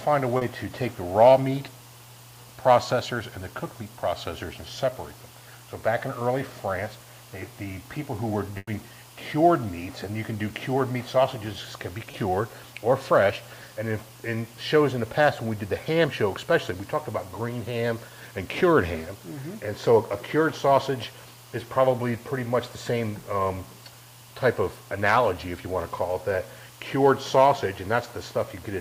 find a way to take the raw meat processors and the cooked meat processors and separate them. So back in early France, they, the people who were doing cured meats, and you can do cured meat sausages can be cured or fresh. And in, in shows in the past when we did the ham show, especially we talked about green ham and cured ham. Mm-hmm. And so a cured sausage is probably pretty much the same um, type of analogy, if you want to call it that. Cured sausage, and that's the stuff you get at